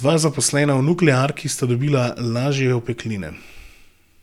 Dva zaposlena v nuklearki sta dobila lažje opekline.